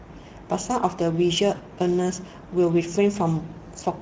but some of the visual earners will refrain from forking